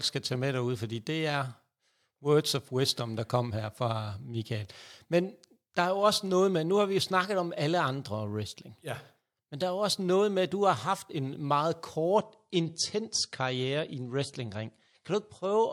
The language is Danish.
skal tage med derude, fordi det er words of wisdom, der kom her fra Michael. Men der er jo også noget med, nu har vi jo snakket om alle andre wrestling. Ja. Men der er jo også noget med, at du har haft en meget kort, intens karriere i en wrestlingring. Kan du ikke prøve